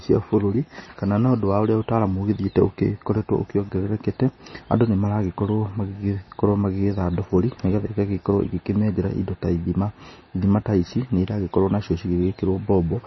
cia bũrũri kana nĩ ũndũ wa ũrĩa ũtaramu ũgĩthiĩte ũgĩkoretwo ũkĩongererekete andũ nĩ maragĩkorwo magĩkorwo magĩgĩetha ndobori nĩgetha igagĩkorwo igĩkĩmethera indo ta ithima, ithima ta ici nĩ ĩragĩkorwo nacio igĩgĩkĩrwo mbombo